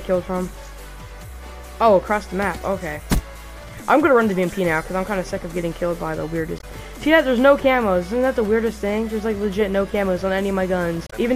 killed from? Oh, across the map. Okay. I'm gonna run to VMP now, because I'm kind of sick of getting killed by the weirdest See that? There's no camos. Isn't that the weirdest thing? There's like legit no camos on any of my guns. Even